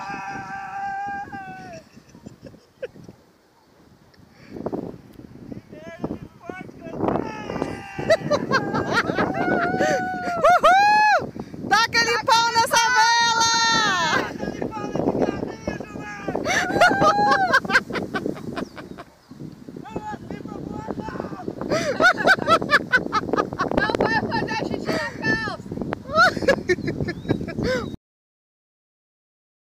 que merda de esporte, Uhul! Taca aquele pau nessa vela!